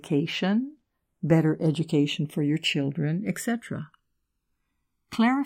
vacation, better education for your children, etc.